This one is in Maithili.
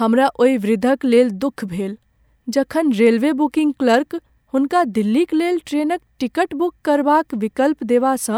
हमरा ओहि वृद्धक लेल दुःख भेल जखन रेलवे बुकिंग क्लर्क हुनका दिल्लीक लेल ट्रेनक टिकट बुक करबाक विकल्प देबासँ